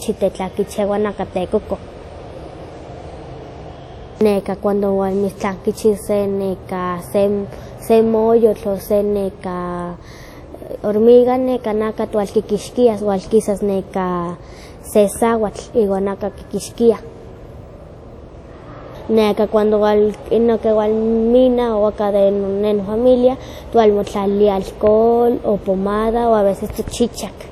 tletakichi iwan anka tekokoh. Neka cuando mistlankichis sen sen semoyotl o se nekah hormiga nekan anka twalkikixkias wal kisas nekah se sawatl iwan anka kikixkiah. Nekah cuando kiwalmina o aka de no nofamilia tiwalmotlaliliah alcohol o pomada o a veces tochichak.